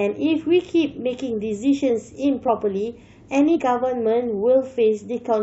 and if we keep making decisions improperly any government will face the